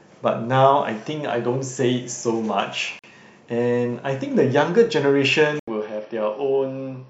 but now I think I don't think say it so much and I think the younger generation will have their own